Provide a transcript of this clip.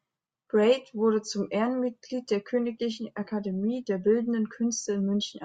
Braith wurde zum Ehrenmitglied der Königlichen Akademie der Bildenden Künste in München